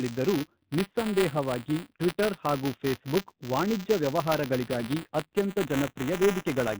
ಆಯ್ಕೆಗಳಿದ್ದರೂ, ನಿಸ್ಸಂದೇಹವಾಗಿ ಟ್ವಿಟರ್ ಹಾಗೂ ಫೇಸ್ಬುಕ್ ವಾಣಿಜ್ಯ ವ್ಯವಹಾರಗಳಿಗಾಗಿ ಅತ್ಯಂತ ಜನಪ್ರಿಯ ವೇದಿಕೆಗಳಾಗಿವೆ.